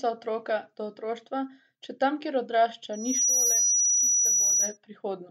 otroka do otroštva, če tam, kjer odrašča, ni šole, čiste vode, prihodnosti?